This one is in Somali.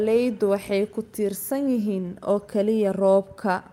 Beeraleydu waxay ku tiirsan yihiin oo kaliya roobka.